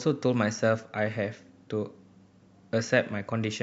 told myself I had to accept my condition